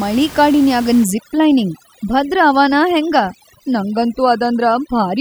ಮಳಿಕಾಡಿನ್ಯಾಗನ್‌ zip lining ಭದ್ರ್ ಅವನಾ ಹೆಂಗ? ನಂಗಂತೂ ಅದಂದ್ರ ಭಾರೀ